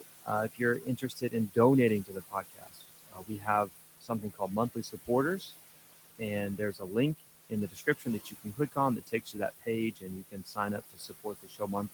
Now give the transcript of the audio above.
uh, if you're interested in donating to the podcast, uh, we have something called monthly supporters and there's a link in the description that you can click on that takes you to that page and you can sign up to support the show monthly and